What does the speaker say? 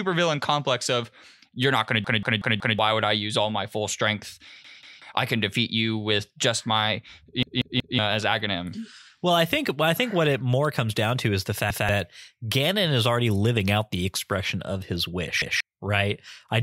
supervillain complex of you're not going to defeat me. So why would I use all my full strength? You know, I can defeat you with just my, you know, persona as Aghanim. Well, I think I think what it more comes down to is the fact that Ganon is already living out the expression of his wish, right? I